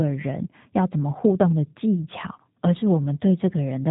个人要怎么互动的技巧，而是我们对这个人的